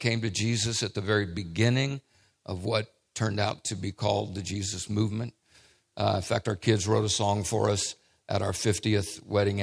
came to Jesus at the very beginning of what turned out to be called the Jesus Movement. Uh, in fact, our kids wrote a song for us at our 50th wedding